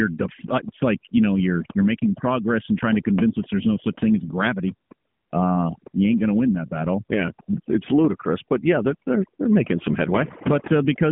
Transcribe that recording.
def- it's like you know you're you're making progress and trying to convince us there's no such thing as gravity. Uh, you ain't gonna win that battle. Yeah, it's, it's ludicrous, but yeah, they're, they're they're making some headway. But uh, because